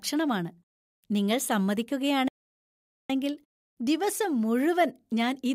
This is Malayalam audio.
ഭക്ഷണമാണ്, നിങ്ങൾ സമ്മതിക്കുകയാണെങ്കിൽ , ദിവസം മുഴുവൻ ഞാൻ